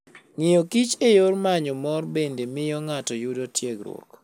Ng'iyo kich e yor manyo mor bende miyo ng'ato yudo tiegruok.